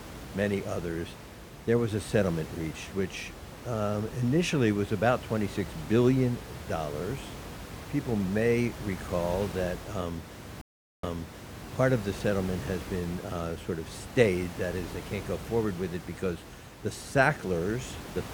many others. There was a settlement reached, which um, initially was about twenty six billion dollars. People may recall that. Um, part of the settlement has been uh, sort of stayed. That is, they can't go forward with it because the Sacklers, the